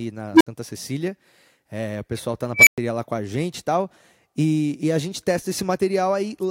na Santa Cecília. É, o pessoal está na parceria lá com a gente tal, e E a gente testa esse material aí